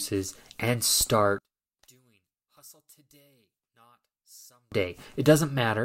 and start doing. Hustle today, not someday. It doesn't matter